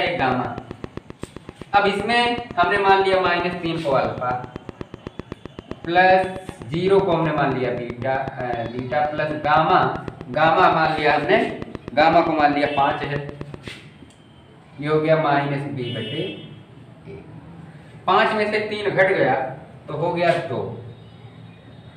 एक गामा अब इसमें हमने मान लिया माइनस तीन को अल्फा प्लस जीरो को हमने मान लिया beta beta plus gamma gamma मान लिया हमने गामा को मान लिया पाँच है ये हो गया माइनस बी बटे पाँच में से तीन घट गया तो हो गया दो